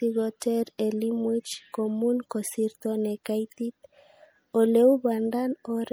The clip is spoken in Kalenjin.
sikoteer eleimuch komun koristo nekaitit, eleu bandab